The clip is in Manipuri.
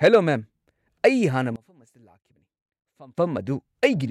ꯍꯦꯂꯣ ꯃꯦꯝ, ꯑꯩ ꯍꯥꯟꯅ ꯃꯐꯝ ꯑꯁꯤꯗ ꯂꯥꯛꯈꯤꯕꯅꯤ꯫ ꯐꯝꯐꯝ ꯑꯗꯨ ꯑꯩꯒꯤꯅꯤ꯫